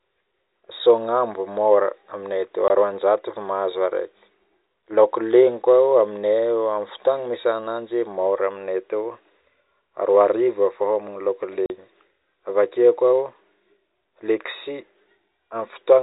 sognambo, roanjato efa mahazo araiky, laoko legny koa mora 2000 efa homahna avakeo kao leksy amin'ny